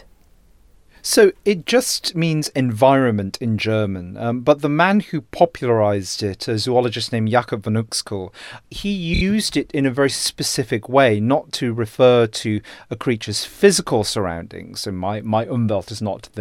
So it just means environment in German, um, but the man who popularized it, a zoologist named Jakob von Uexküll, he used it in a very specific way, not to refer to a creature's physical surroundings. So my, my Umwelt is not